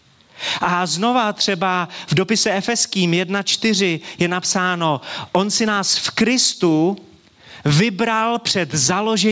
A znova třeba v dopise Efeským 1.4 je napsáno, on si nás v Kristu vybral před založením